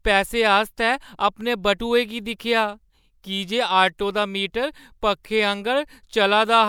पैसे आस्तै अपने बटुए गी दिक्खेआ की जे आटो दा मीटर पक्खे आंह्गर चला दा